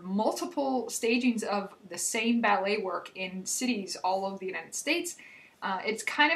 multiple stagings of the same ballet work in cities all over the United States. Uh, it's kind